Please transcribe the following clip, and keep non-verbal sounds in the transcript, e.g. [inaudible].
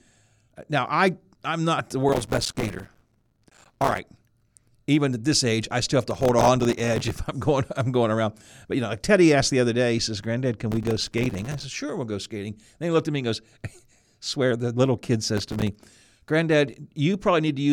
now I I'm not the world's best skater. All right, even at this age, I still have to hold on to the edge if I'm going [laughs] I'm going around. But you know, like Teddy asked the other day, he says, "Granddad, can we go skating?" I said, "Sure, we'll go skating." And then he looked at me and goes. [laughs] swear the little kid says to me, granddad, you probably need to use